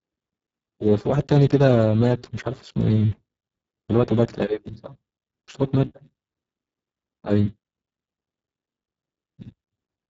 وفي واحد تاني كده مات مش عارف اسمه ايه اللي هو توباك تقريبا صح مش توباك مات ايوه